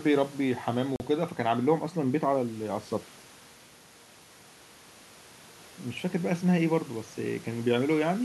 يربي حمام وكده فكان عامل لهم اصلا بيت على ال- على السطح مش فاكر بقى اسمها ايه برضو بس آه، كانوا بيعملوا يعني